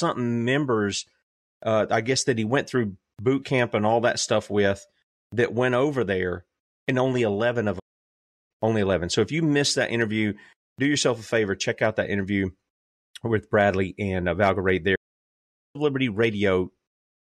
something members, uh, I guess, that he went through boot camp and all that stuff with that went over there and only 11 of Only 11. So if you missed that interview, do yourself a favor, check out that interview with Bradley and uh, Valgarade there of Liberty Radio